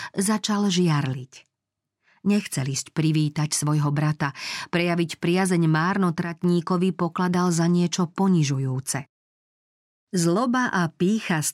začal žiarliť. Nechcel ísť privítať svojho brata, prejaviť priazeň márnotratníkovi pokladal za niečo ponižujúce. Zloba a pícha